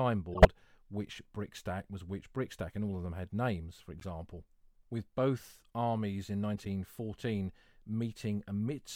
signboard which brick stack was which brick stack, and all of them had names, for example with both armies in 1914 meeting amidst